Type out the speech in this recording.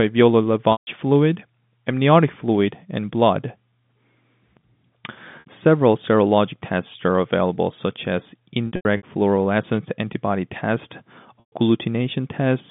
bronchoalveolar lavage fluid, amniotic fluid, and blood. Several serologic tests are available, such as indirect fluorescent antibody test, agglutination test,